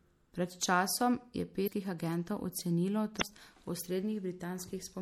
Pred časom je agentov ocenilo vrednost osrednjih britanskih